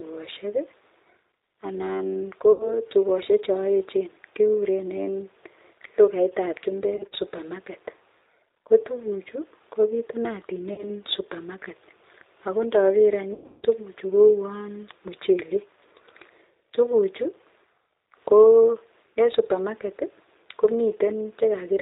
tugoshek anan ko tugoshek chon echen kikuren en lugait ab chumbek supermarket kotuguk hu kobitunatin supermarket ako ndaker tuguk chu kouwon muchelek tuguk chu ko en supermarket komiten